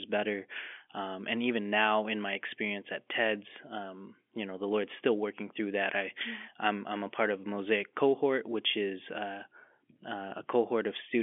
better. Um, and even now, in my experience at TEDS, um, you know, the Lord's still working through that. I, mm. I'm I'm a part of a Mosaic cohort, which is uh, uh, a cohort of